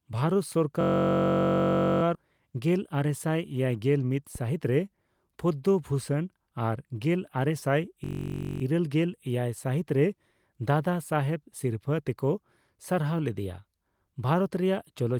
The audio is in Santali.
ᱵᱷᱟᱨᱚᱛ ᱥᱚᱨᱠᱟᱨ ᱜᱮᱞᱟᱨᱮᱥᱟᱭ ᱮᱭᱟᱭᱜᱮᱞ ᱢᱤᱛ ᱥᱟᱹᱦᱤᱛ ᱨᱮ ᱯᱚᱫᱽᱫᱚ ᱵᱷᱩᱥᱚᱱ ᱟᱨ ᱜᱮᱞ ᱟᱨᱮᱥᱟᱭ ᱤᱨᱟᱹᱞᱜᱮᱞ ᱮᱭᱟᱭ ᱥᱟᱦᱤᱛ ᱨᱮ ᱫᱟᱫᱟ ᱥᱟᱦᱮᱵᱽ ᱥᱤᱨᱯᱟᱹ ᱛᱮᱠᱚ ᱥᱟᱨᱦᱟᱣ ᱞᱮᱫᱮᱭᱟ ᱼᱵᱷᱟᱨᱚᱛ ᱨᱮᱭᱟᱜ ᱪᱚᱞᱚᱛ